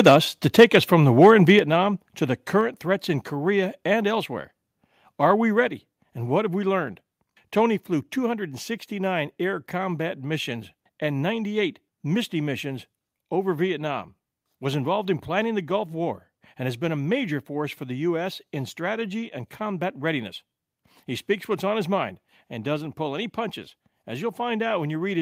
us to take us from the war in Vietnam to the current threats in Korea and elsewhere. Are we ready? And what have we learned? Tony flew 269 air combat missions and 98 Misty missions over Vietnam, was involved in planning the Gulf War, and has been a major force for the U.S. in strategy and combat readiness. He speaks what's on his mind and doesn't pull any punches as you'll find out when you read